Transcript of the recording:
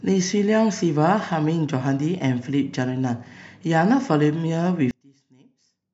Lim Swee Lian Sylvia Hilmi Johandi and Philip Jeyaretnam you are not with these names